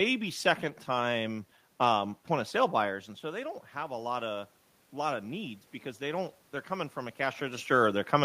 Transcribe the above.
maybe second time um, point of sale buyers, and so they don't have a lot of a lot of needs because they don't they're coming from a cash register or they're coming